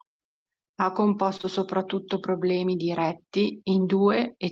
Ha composto soprattutto problemi diretti in due e